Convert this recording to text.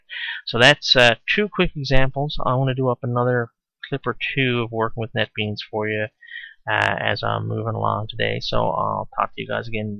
so that's uh, two quick examples I want to do up another clip or two of working with NetBeans for you uh, as I'm moving along today so I'll talk to you guys again